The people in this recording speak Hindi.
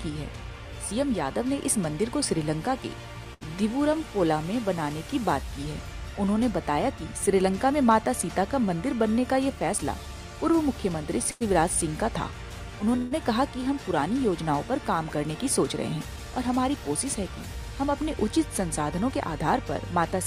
की है सीएम यादव ने इस मंदिर को श्रीलंका के दिवुरम कोला में बनाने की बात की है उन्होंने बताया कि श्रीलंका में माता सीता का मंदिर बनने का ये फैसला पूर्व मुख्यमंत्री शिवराज सिंह का था उन्होंने कहा कि हम पुरानी योजनाओं पर काम करने की सोच रहे हैं और हमारी कोशिश है कि हम अपने उचित संसाधनों के आधार पर माता